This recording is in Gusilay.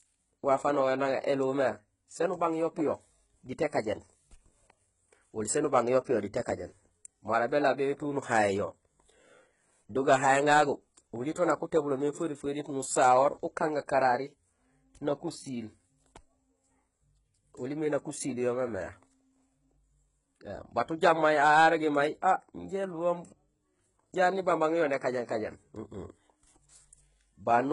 waaf wanogoré nang éluw bo mé, sén ubang yo piyo diit ékajéén. oli sén ubang yo piyo déét ékajéén mara bélabéén yo tout nuhayéén yo do gahayéén gagu, oli to nak utébulo mé feri feriit nusahoor ukan gakarari nak usiil. Oli mé nak usiil yo mémé. Ēém bat ujaam hahé arégi may ha injé éluwoom jaat nibanbang yo nékajéén kajéén. Baan